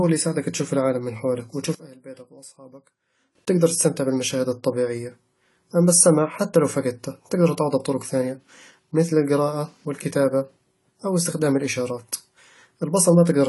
اللي يساعدك تشوف العالم من حولك، وتشوف أهل بيتك وأصحابك، وتقدر تستمتع بالمشاهد الطبيعية، أما السمع، حتى لو فقدته، تقدر تعوّضه بطرق ثانية، مثل القراءة و الكتابة أو استخدام الإشارات البصر ما تقدر